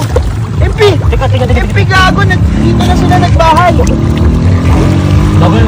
MP! MP gago! Dito na sila nagbahay. Bago yung